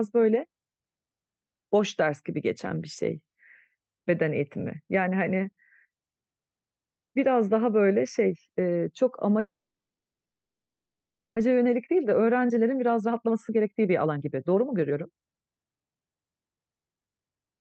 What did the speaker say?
böyle boş ders gibi geçen bir şey beden eğitimi. Yani hani biraz daha böyle şey e, çok amaca yönelik değil de öğrencilerin biraz rahatlaması gerektiği bir alan gibi. Doğru mu görüyorum?